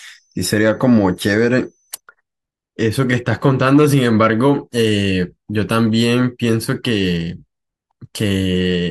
sí sería como chévere. Eso que estás contando, sin embargo, eh, yo también pienso que, que